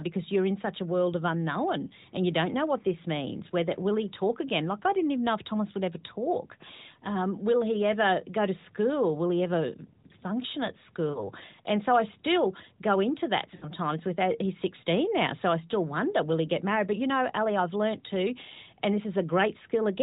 because you're in such a world of unknown and you don't know what this means. Whether will he talk again? Like I didn't even know if Thomas would ever talk. Um, will he ever go to school? Will he ever function at school. And so I still go into that sometimes with uh, he's 16 now, so I still wonder will he get married? But you know, Ali, I've learnt to and this is a great skill